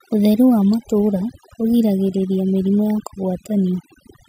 Ũtherũ wa matũũra ũgĩragĩrĩrĩa mĩrĩmũ ya kũgwatanĩo